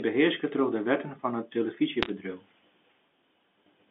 behearske troch de wetten fan it telefyzjebedriuw.